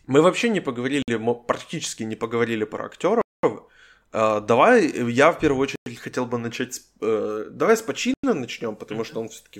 Мы вообще не поговорили, мы практически не поговорили про актеров, а, давай, я в первую очередь хотел бы начать... С, э, давай с Пачино начнем, потому mm-hmm. что он все-таки